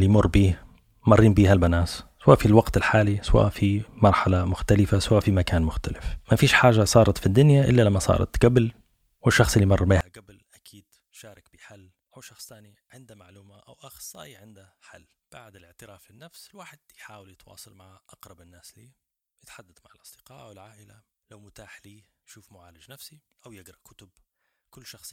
يمر به مرين بها البناس سواء في الوقت الحالي سواء في مرحلة مختلفة سواء في مكان مختلف ما فيش حاجة صارت في الدنيا إلا لما صارت قبل والشخص اللي مر بها قبل أكيد شارك بحل أو شخص ثاني عنده معلومة أو أخصائي عنده حل بعد الاعتراف للنفس الواحد يحاول يتواصل مع أقرب الناس ليه يتحدث مع الأصدقاء والعائلة لو متاح لي شوف معالج نفسي أو يقرأ كتب كل شخصية